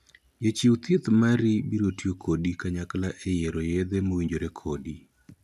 Jachiew thieth mari biro tiyo kodi kanyakla e yiero yethe mowinjore kodi.